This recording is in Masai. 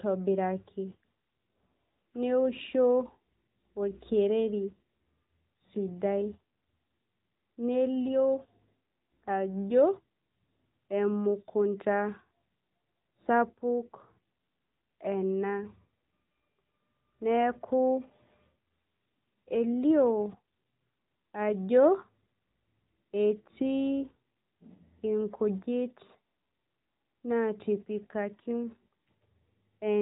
aitobiraki neosho oekereri sidai nelio ajo emukunda sapuk ena neaku elio ajo etii ingujit natipikaki